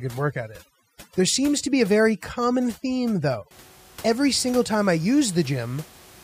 good workout in. There seems to be a very common theme, though. Every single time I use the gym,